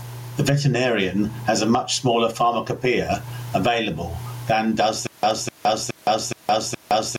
The veterinarian has a much smaller pharmacopeia available than does the